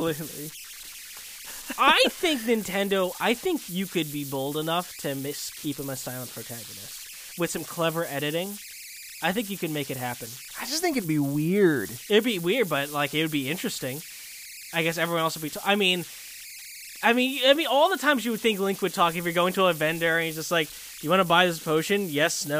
completely. I think Nintendo, I think you could be bold enough to keep him a silent protagonist with some clever editing. I think you could make it happen. I just think it'd be weird. It'd be weird, but like it would be interesting. I guess everyone else would be. T- I mean, I mean, I mean, all the times you would think Link would talk if you're going to a vendor and he's just like, "Do you want to buy this potion? Yes,